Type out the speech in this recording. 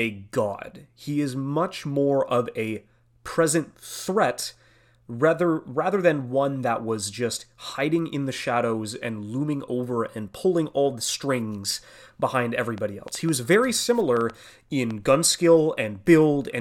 a god. He is much more of a present threat rather rather than one that was just hiding in the shadows and looming over and pulling all the strings behind everybody else. He was very similar in gun skill and build and